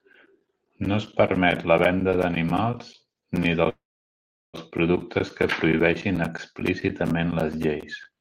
No es permet la venda d'animals, ni dels productes que prohibeixin explícitament les lleis.